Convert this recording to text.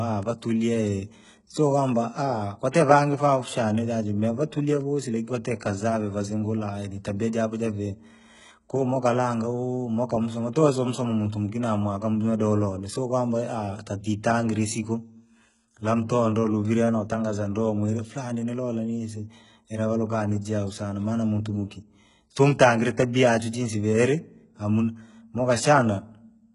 avatulie, sio kwamba kwate vange va ushanile ajime vatulia vosili ikuti kazaa ivazingura iji tabia javo javiva. Koo mukalanga muka musuna tozo mosuna muntu mwingine amwaga mudinalolo sio kwamba tatitangira isiku, lamtondo luvia notangaza doo mwiri furani nilole minzi, ila waluka nijiu sana maana muntu muki, sountangire tabia yavchu jinsi viili, amuna, mukashana.